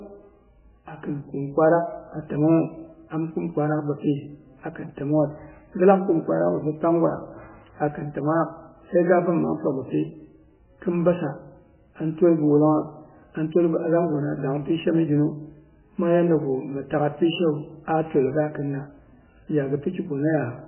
akin kum kwarak a təmongnwu, am kum kwarak bapi a kin təmongnyet. Gilak kum kwarak bapi pang gwa a temonghaak hei ga bom mang pyok bapi. Gin bossa an twolga wollongha an twolga azamgu na dang pishe miginu, mang yandagu mi tak'ghat pishewu a twolga kinna ya ghi pikiguna ya